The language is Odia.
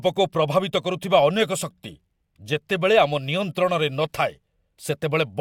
ପ୍ରଭାବିତ କରୁଥିବା ଅନେକ ଶକ୍ତି ଯେତେବେଳେ ଆମ ନିୟନ୍ତ୍ରଣରେ ନଥାଏ, ସେତେବେଳେ